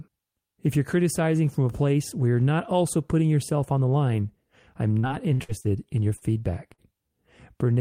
If you're criticizing from a place where you're not also putting yourself on the line, I'm not interested in your feedback.